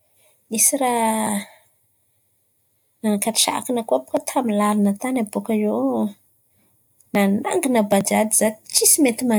Nisy ràha nan̈akatsan̈a koà bôkà tamin'ny làlan̈a tan̈y abôkà eo nanangan̈a bajaj izaho tsisy mety